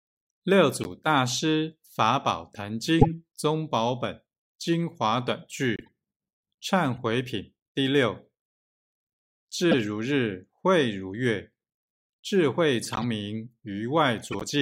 六祖大师法宝坛经宗宝本精华短句忏悔品第六：智如日，慧如月，智慧长明于外浊